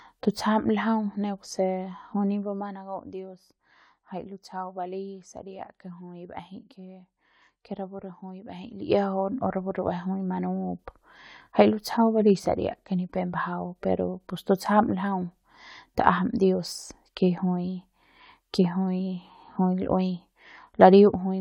tutsjam ljau neuk se jui ni bumang naku'uts dios jai lutsjau balei saria ke jui ba'ejei ke ke rapu jui ba'ejei li'iajaun o rapu jui ba'ejei jui manup jai lutsjau balei saria ke ni pep mbajau pero pus tutsjam ljau ta'ajam dios ke jui ke jui jui lu'ui ladiu jui